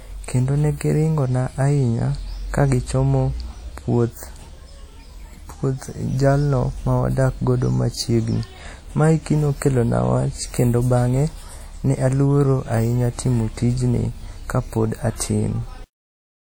kendo ne giringona ahinya kagichomo puoth jalno mawadakgodo machiegni. Maeki nokelona wach kendo bang'e ne aluoro ahinya timo tijni kapod atin.